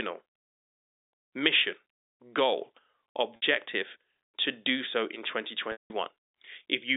mission, goal, objective to do so in 2021. If you